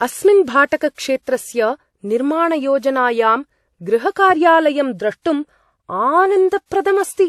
अस्मिन् भाटकक्षेत्रस्य निर्माणयोजनायां गृहकार्यालयं द्रष्टुम् आनन्दप्रदम् अस्ति।